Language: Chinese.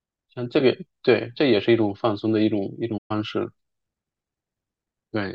像这个，对，这也是一种放松的一种一种方式。对。